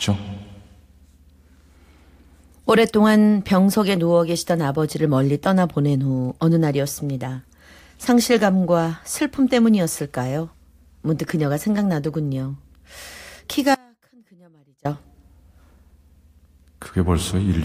오랫동안 병석에 누워 계시던 아버지를 멀리 떠나 보낸 후 어느 날이었습니다. 상실감과 슬픔 때문이었을까요? 문득 그녀가 생각나더군요. 키가 말이죠. 그게 벌써